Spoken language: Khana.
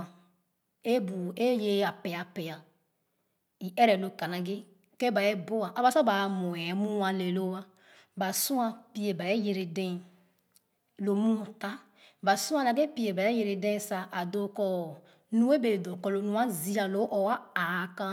e bu e yee a pea pea i ɛrɛ ka naghe ken bɛa bua aba sor ba muɛ muu a le"a ba sua pie ba yere dee lo muu tah ba sua naghe pie baɛ yere dee sa doo kɔ nɔa bee doo lo nu a zia nu or aa kaana